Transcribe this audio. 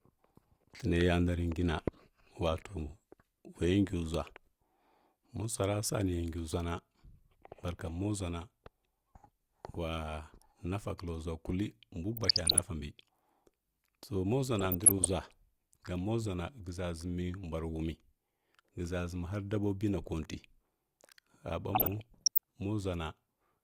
thlənə ya ndarə ngi na wato yə ngi bwa mo saora sa nə yə ngi ʒwa na barka ma ʒwa na wa nafa kəlla ʒwa kulli mbw buahya nafa bəi to ma ʒwa na ndəri ʒwa gani mo ʒwə na gəʒa ʒəmi nə mbwa rə humi həʒa ʒəmi har dabobi na kulty ha ɓa maw ma ʒwa na